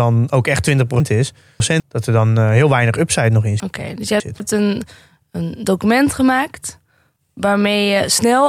dan ook echt 20% is, dat er dan eh, heel weinig upside nog in zit. Oké, dus je hebt een, een document gemaakt waarmee je snel